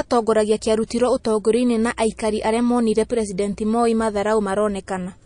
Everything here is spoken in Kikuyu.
giatongoragia kiarutirwo ũtongoria-inĩ na aĩkarĩ aria monirie presidenti Moi madharau maronekana.